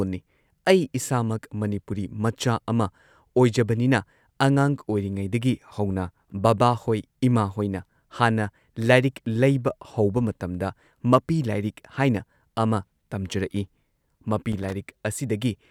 ꯂꯣꯟꯅꯤ ꯑꯩ ꯏꯁꯥꯃꯛ ꯃꯅꯤꯄꯨꯔꯤ ꯃꯆꯥ ꯑꯃ ꯑꯣꯏꯖꯕꯅꯤꯅ ꯑꯉꯥꯡ ꯑꯣꯏꯔꯤꯉꯩꯗꯒꯤ ꯍꯧꯅ ꯕꯥꯕꯥꯍꯣꯏ ꯏꯃꯥꯍꯣꯏꯅ ꯍꯥꯟꯅ ꯂꯥꯏꯔꯤꯛ ꯂꯩꯕ ꯍꯧꯕ ꯃꯇꯝꯗ ꯃꯄꯤ ꯂꯥꯏꯔꯤꯛ ꯍꯥꯏꯅ ꯑꯃ ꯇꯝꯖꯔꯛꯏ ꯃꯄꯤ ꯂꯥꯏꯔꯤꯛ ꯑꯁꯤꯗꯒꯤ